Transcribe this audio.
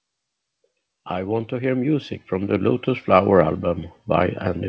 I want to hear music from the Lotus Flower album by Andy